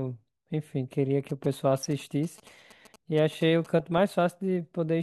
enfim, queria que o pessoal assistisse. E achei o canto mais fácil de poder